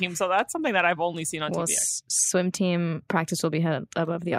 team, so that's something that I've only seen on well, TV. S- swim team practice will be held above the